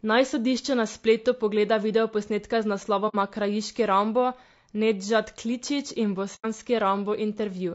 Naj sodišče na spletu pogleda videoposnetka z naslovoma Krajiški Rambo, Nedžad Kličić in Bosanski Rambo intervju.